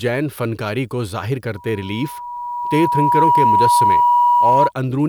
جین فن کاری کو ظاہر کرتے رلیف، تیرتھنکروں کے مجسمے اور اندرونی